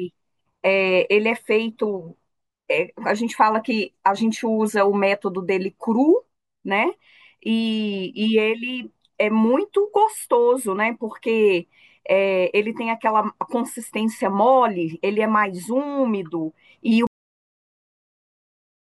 é, ele é feito é, a gente fala que a gente usa o método dele cru, né? E, e ele é muito gostoso, né? Porque é, ele tem aquela consistência mole, ele é mais úmido, e o